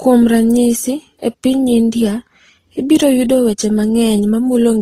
Kuom ranyisi, e piny India, ibiro yudo weche mang’eny ma mulo